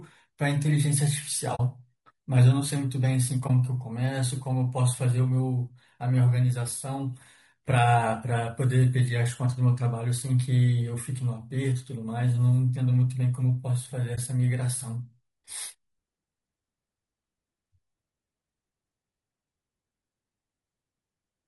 para inteligência artificial. Mas eu não sei muito bem assim como que eu começo, como eu posso fazer o meu, a minha organização para para poder pedir as contas do meu trabalho sem que eu fique no aperto e tudo mais. Eu não entendo muito bem como eu posso fazer essa migração.